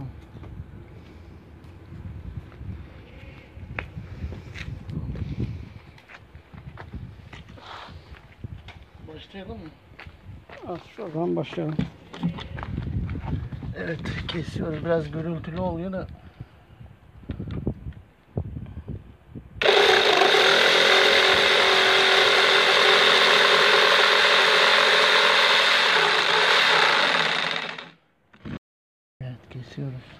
Başlayalım mı? Az şuradan başlayalım. Evet kesiyoruz. Biraz gürültülü oluyor da. Evet kesiyoruz.